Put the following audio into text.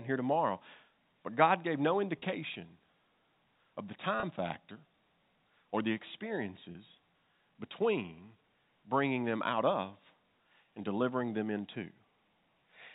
and here tomorrow. But God gave no indication of the time factor or the experiences between bringing them out of and delivering them into.